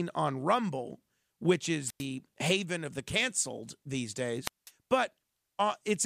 on Rumble, which is the haven of the canceled these days, but uh, it's